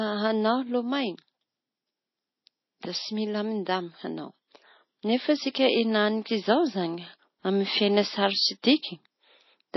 avao. Nefa sika henanik'izao izañy amy fiaina sarotsy tiky